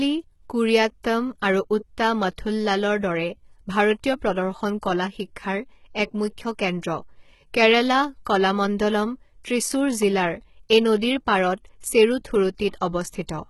কুড়িয়াত্তম আৰু ওট্টামথুল্লালৰ দৰে ভাৰতীয় প্ৰদৰ্শন কলা শিক্ষাৰ এক মুখ্য কেন্দ্ৰ, কেৰালা কলামণ্ডলম, ত্ৰিশূৰ জিলাৰ এই নদীৰ পাৰত চেৰুথুৰুটিত অৱস্থিত।